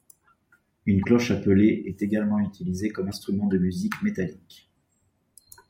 Une cloche appelée est également utilisée comme instrument de musique métallique.